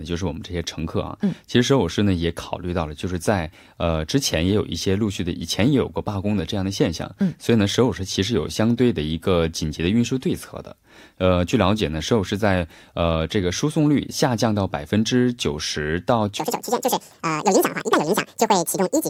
的就是我们这些乘客啊。嗯，其实首尔市呢也考虑到了，就是在呃之前也有一些陆续的，以前也有过罢工的这样的现象。嗯，所以呢，首尔市其实有相对的一个紧急的运输对策的。呃，据了解呢，首尔市在呃这个输送率下降到百分之九十到九十九区间，就是。呃，有影响的话，一旦有影响，就会启动一级